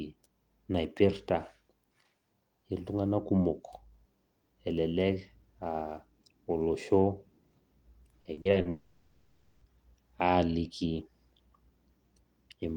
naipirta iltung'anak kumok. Elelek ah olosho egira aliki